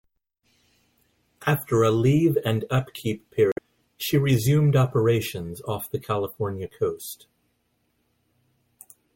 After a leave and upkeep period, she resumed operations off the California coast.